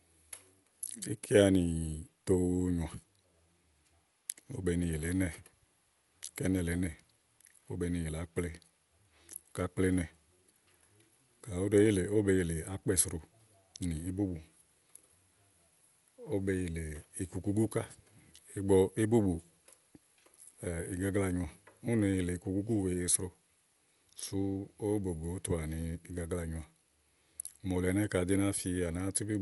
íkeanì tòo nyòoà ówó be ni yìlè ínɛ̀ kɔ ínɛ̀ lèe eé nè, owo be ni yìlè ákple kɔ ákple é nè kayi ówó ɖèé yilè yá ówó bèe yìlè ákpɛ̀ sro nì íbùbù ówó be yìlè ikugúgú ká ígbɔ íbùbù igagla nyòoà úni nèe yilè ikugúgú wèe sro sú ówò bògò ówó tuà ni igagla nyòoà mòole ɛnɛ́ ka àá do náa fi à nàáa tu íbùbù